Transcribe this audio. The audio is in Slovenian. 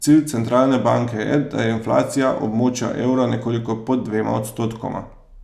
Cilj centralne banke je, da je inflacija območja evra nekoliko pod dvema odstotkoma.